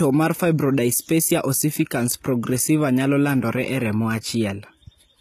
to mar firbrodyspasia ossificans progressiva nyalo landore e remo achiel